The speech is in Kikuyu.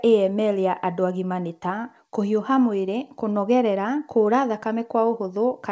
AML ya andũ agima nĩ ta:kũhiũha mwĩrĩ, kũnogerera, kuura thakame kwa ũhũthũ